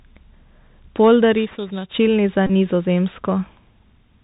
Polderji so značilni za Nizozemsko.